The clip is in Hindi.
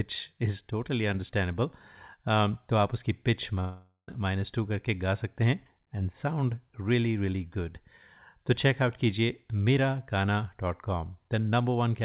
इज़ टोटली अंडरस्टैंडेबल Um, तो आप उसकी पिच माइनस टू करके गा सकते हैं and sound really really good तो चेकआउट कीजिए मेरा गाना dot com the number one